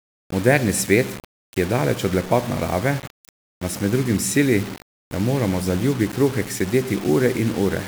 Moderni svet, ki je daleč od lepot narave, nas med drugim sili, da moramo za ljubi kruhek sedeti ure in ure.